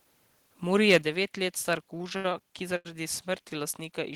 Muri je devet let star kuža, ki zaradi smrti lastnika